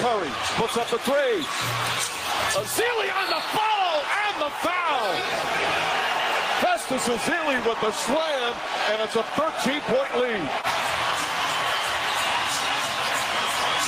Curry puts up the three. Ezeli on the follow and the foul. Festus Ezeli with the slam, and it's a 13-point lead.